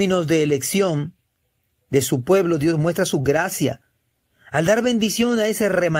términos de elección de su pueblo, Dios muestra su gracia al dar bendición a ese